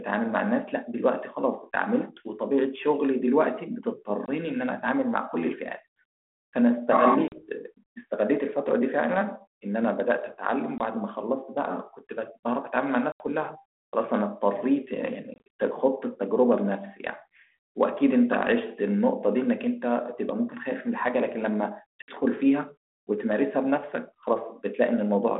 بتعامل مع الناس لا دلوقتي خلاص اتعاملت وطبيعة شغلي دلوقتي بتضطرني إن أنا أتعامل مع كل الفئات فانا اه استغليت استغليت الفتره دي فعلا ان انا بدات اتعلم بعد ما خلصت بقى كنت بت- بعرف اتعامل مع الناس كلها خلاص انا اضطريت يعني ت- خضت التجربه بنفسي يعني واكيد انت عشت النقطه دي انك انت تبقى ممكن خايف من حاجه لكن لما تدخل فيها وتمارسها بنفسك خلاص بتلاقي ان الموضوع